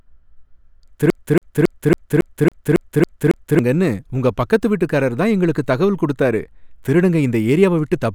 திருடங்க இருக்காங்கன்னு உங்க பக்கத்துவீட்டுக்கரர்தான் எங்களுக்கு தகவல் குடுத்தாரு, திருடங்க இந்த ஏரியாவை விட்டு